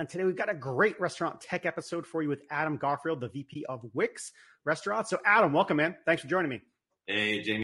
and today we've got a great restaurant tech episode for you with Adam Garfield, the VP of Wix Restaurants. So, Adam, welcome, man. Thanks for joining me. Hey, Jamie,